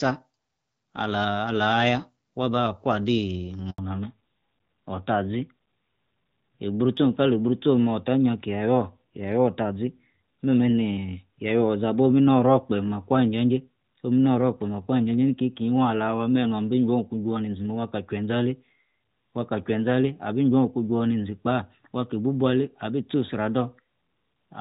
alah-alah yah, waba kwardi. imornah ah-meh, otah-zí, eighbru-chome kaleigbru-tchone meh otak nylakí tawior, yawior tazi, meh-meh neeeh, yawiõr loza abomi novor kpeem akwányi injajei, koh mi noror kpeem akwinyi injajer inkinui-kinyi alawahi meh muabi Jworn okun chwor nizimeh, wuah-ka jue- nze, wuakah Juejeni alei, abi chaworn okun chwor nizi kpah, waki-toubu-alei, abi echosri ador,